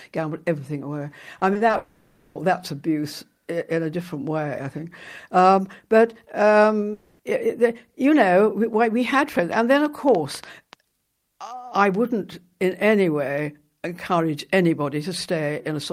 gambled everything away. I mean, that That's abuse in a different way, I think. Um, but, um, you know, we, we had friends. And then, of course, I wouldn't in any way encourage anybody to stay in a sort